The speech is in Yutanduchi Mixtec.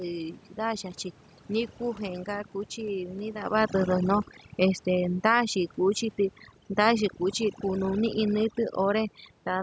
vatui nda ndachí nikujenka cuchi, nidavatu nino'o este naxhi kuchiti, nayii kuchi kununi ndii onré